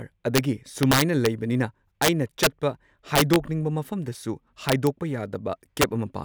ꯑꯗꯒꯤ ꯁꯨꯃꯥꯏꯅ ꯂꯩꯕꯅꯤꯅ ꯑꯩꯅ ꯆꯠꯄ ꯍꯥꯏꯗꯣꯛꯅꯤꯡꯕ ꯃꯐꯝꯗꯁꯨ ꯍꯥꯏꯗꯣꯛꯄ ꯌꯥꯗꯕ ꯀꯦꯕ ꯑꯃ